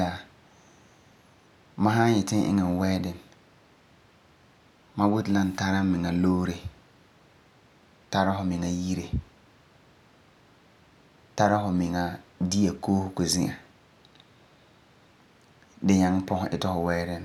la ma san n yeti n iŋɛ n wedding ma boti ti n tara la n miŋa loore, tara n miŋa yire, tara fu miŋa dia koosego zi'an gee baŋɛ iŋɛ n wedding.